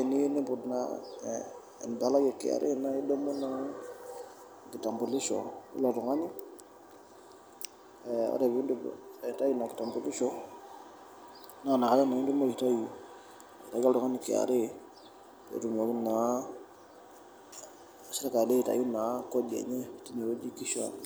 teniyieu niimput ina palai e KRA naa idumu naa enkitambulisho ilo tung'ani ee ore piidip aitayu iina kitambulisho naa inakata naa itumoki aitayu aitaki oltung'ani KRA pee etumoki naa sirkali aitayu naa kodi enye tinewueji